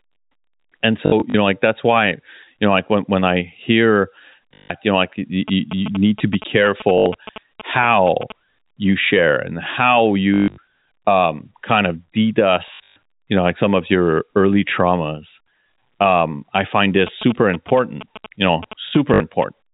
and so you know like that's why you know like when when i hear that you know like you, you need to be careful how you share and how you um kind of de-dust you know like some of your early traumas um i find this super important you know super important